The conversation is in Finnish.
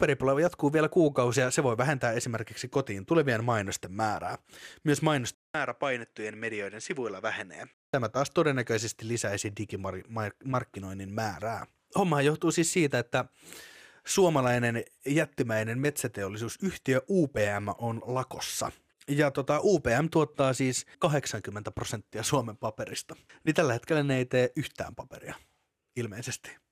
paperipoleva jatkuu vielä kuukausia, se voi vähentää esimerkiksi kotiin tulevien mainosten määrää. Myös mainosten määrä painettujen medioiden sivuilla vähenee. Tämä taas todennäköisesti lisäisi digimarkkinoinnin määrää. Homma johtuu siis siitä, että suomalainen jättimäinen metsäteollisuusyhtiö UPM on lakossa – ja tota, UPM tuottaa siis 80 prosenttia Suomen paperista. Niin tällä hetkellä ne ei tee yhtään paperia, ilmeisesti.